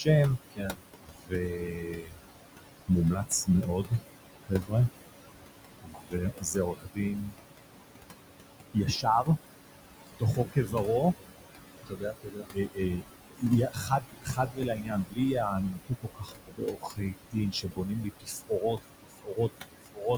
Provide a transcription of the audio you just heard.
השם. כן. ו... מומלץ מאוד, חבר'ה, וזה עורך דין ישר, תוכו כברו. תודה, תודה. אה, אה, חד, חד ולעניין, בלי, אני מכיר כל כך הרבה עורכי דין שבונים לי תפאורות ותפאורות ותפאורות,